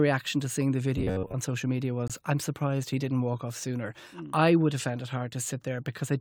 reaction to seeing the video on social media was I'm surprised he didn't walk off sooner. Mm. I would have found it hard to sit there because I